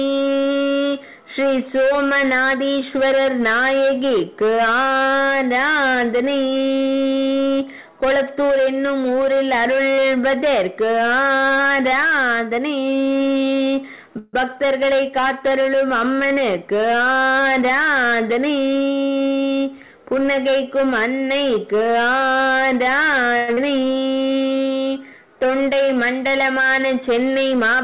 ஸ்ரீ சோமநாதீஸ்வரர் நாயகிக்கு ஆராதனை கொளத்தூர் என்னும் ஊரில் அருள்வதற்கு ஆராதனை பக்தர்களை காத்தருளும் அம்மனுக்கு ஆராதனை புன்னகைக்கும் அன்னைக்கு ஆராதனை தொண்டை மண்டலமான சென்னை